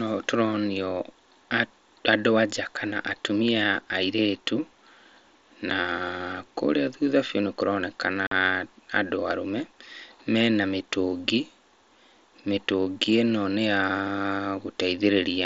tũronio andũ a nja kana atumia, airĩtu na kũria thutha biu nĩ kuroneka andũ arũme. Mena mĩtũngi. Mĩtũngi ĩno nĩ ya gũteithĩrĩria